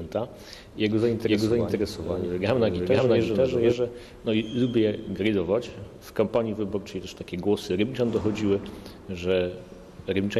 jego zainteresowań. E, gram na gitarze, jeżdżę na rowerze, no i lubię gridować. W kampanii wyborczej też takie głosy rybniczan dochodziły, że rybniczanie